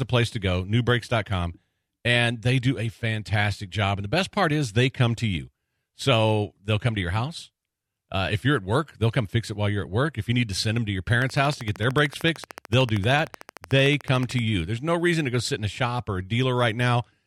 a place to go, nubrakes.com. And they do a fantastic job. And the best part is they come to you. So they'll come to your house. Uh, if you're at work, they'll come fix it while you're at work. If you need to send them to your parents' house to get their brakes fixed, they'll do that they come to you. There's no reason to go sit in a shop or a dealer right now.